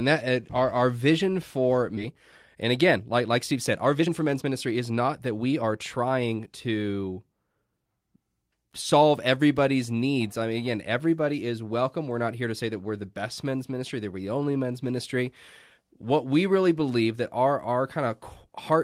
And that uh, our our vision for And again, like like Steve said, our vision for men's ministry is not that we are trying to solve everybody's needs. I mean, again, everybody is welcome. We're not here to say that we're the best men's ministry, that we're the only men's ministry. What we really believe that our our kind of heart